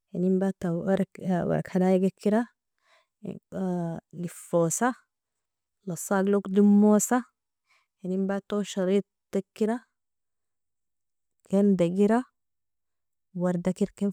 ieninbata warag hadaiga ikira lifosa lasaglog domosa, eninbatan sharit ikira ken digira wardaker ken